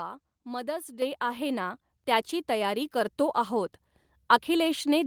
mother's day आहे नां त्याची तयारी करतो आहोत, आखिलेषने